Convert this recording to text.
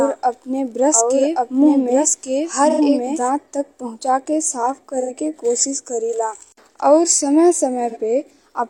और अपने ब्रश के मुहं में हर एक दाँत तक पहुँचा के साफ करेके कोशिश कइला। और समय-समय पे